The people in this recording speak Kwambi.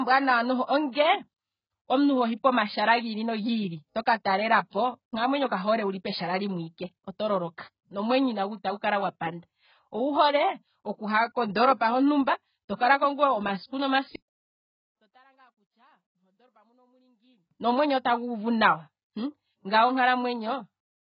ombwaanawa noho, onge omuntu hohi pomashala giili nogiili, toka ta lelapo, onkalamwenyo kayi hole omuntu wuli peshala limwe ike oto loloka, nomwenyo itagu kala gwa panda, owu hole okuha kondoolopa hontumba, toka lako ngaa omasiku nomasiku, to tala ngaa kutya mondoolopa muka omuli ngiini, nomwenyo otagu uvu nawa, ngano onkalamwenyo,